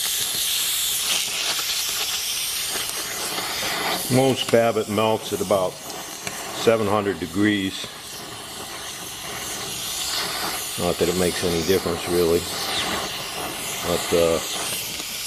most Babbitt melts at about 700 degrees. Not that it makes any difference really, but uh,